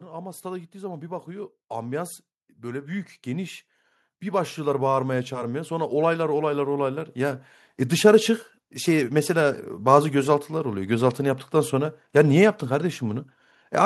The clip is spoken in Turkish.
ama stada gittiği zaman bir bakıyor ambiyans böyle büyük, geniş. Bir başlıyorlar bağırmaya, çağırmaya. Sonra olaylar, olaylar, olaylar. Ya e, dışarı çık. Şey mesela bazı gözaltılar oluyor. Gözaltını yaptıktan sonra ya niye yaptın kardeşim bunu? E